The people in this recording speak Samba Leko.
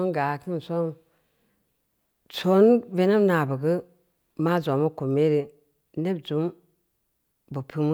ga akin so, son veneb naabu geu, maa zongna mu kwnu yere, neb zum bu pi’mu